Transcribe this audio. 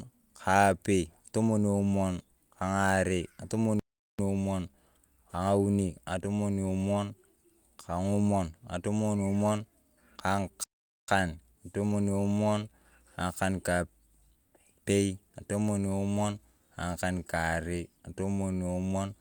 kapei ngatomoniomuon kangarei ngatomoniomuon kang’auni ngatomoniomuon kan’giomuon ngatomoniomuon kang’akaa ngatomoniomuon kang’akakarei ngatomoniomuon